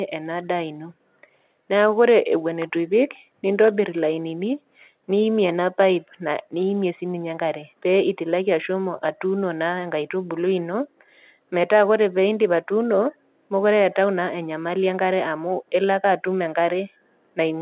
ena daa ino. Neaku ore ewen eitu ipik, nintori ilainini niime ele paip, niime siininye engare pitilaki ashomo atuuno enkaitubulu ino ore pee indip atuuno, mekure eatayu enyamali enkare amu elo ake atum enkare naing'ua